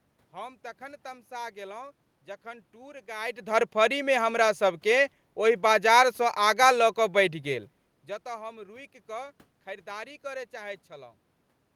हम तखन तमसा गेलहुँ जखन टूर गाइड धरफरीमे हमरा सबकेँ ओहि बाजारसँ आगाँ लऽ कऽ बढ़ि गेल जत हम रूकि कऽ खरीदारी करय चाहैत छलहुँ।